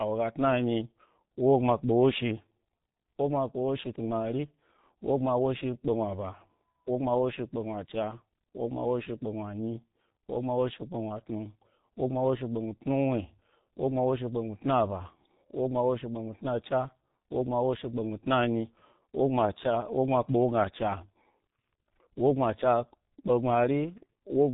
awoga tna nyi wogbma kpe wosh. Wogbma woshi tu gbmari wogbma woshi kpe gnua a wogbma woshi kpe gnuacha, wogbma woshi kpe gnuany, wogbma woshi kpe gni tnuni wogbma woshi kpe gnu tna ba wogbma woshi kpe gnu tnacha wogbma woshi kpe gnu tnanyi wogbma cha, wogbma kpe woga cha. Wogbmacha kpe gbmari, wogbma